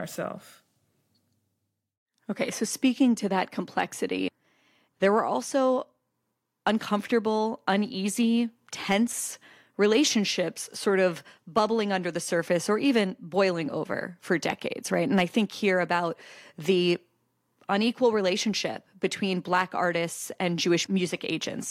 ourselves. Okay, so speaking to that complexity, there were also uncomfortable, uneasy, tense relationships sort of bubbling under the surface or even boiling over for decades, right? And I think here about the unequal relationship between black artists and Jewish music agents